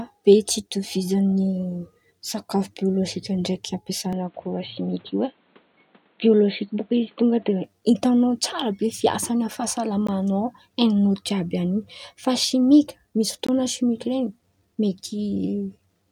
Be tsy fitovizan̈y sakafo biôloziky ndraiky ampiasan̈a akora simika io ai, biôloziky bôka izy tonga de itan̈ao tsara be fiasan̈y amy fasalaman̈ao, ain̈in̈ao jiàby an̈y in̈y fa simiky, misy fotoan̈a simika ren̈y mety